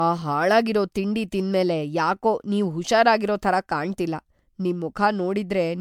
ಆ ಹಾಳಾಗಿರೋ ತಿಂಡಿ ತಿಂದ್ಮೇಲೆ ಯಾಕೋ ನೀವ್‌ ಹುಷಾರಾಗಿರೋ ಥರ ಕಾಣ್ತಿಲ್ಲ. ನಿಮ್ ಮುಖ ನೋಡಿದ್ರೆ